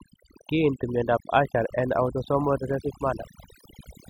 Kiinti myondap Usher en autosomal recessive manner.